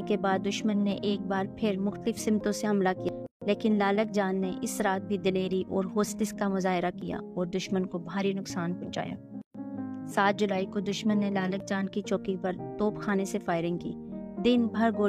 के बाद दुश्मन ने एक बार फिर मुख्तलिफ सिमतों से हमला किया लेकिन लालक जान ने इस रात भी दिलेरी और होस्टिस का मुजाहरा किया और दुश्मन को भारी नुकसान पहुंचाया सात जुलाई को दुश्मन ने लालक जान की चौकी पर तोप खाने से फायरिंग की दिन भर